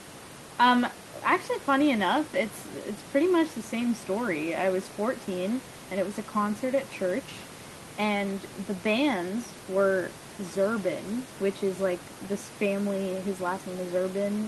Um, actually, funny enough, it's it's pretty much the same story. I was 14 and it was a concert at church and the bands were Zerbin, which is like this family, his last name is Zerbin